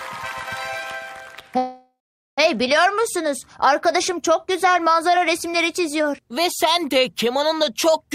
Hey biliyor musunuz? Arkadaşım çok güzel manzara resimleri çiziyor. Ve sen de kemanınla çok